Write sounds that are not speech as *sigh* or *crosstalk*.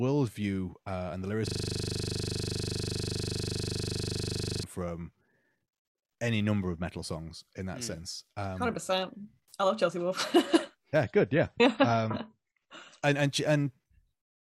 worldview uh, and the lyricism, from any number of metal songs in that mm. sense. Um, Hundred percent. I love Chelsea Wolfe. *laughs* yeah, good. Yeah. Um, and and she, and